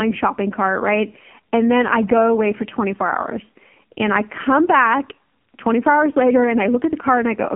shopping cart, right? And then I go away for 24 hours. And I come back 24 hours later and I look at the cart and I go,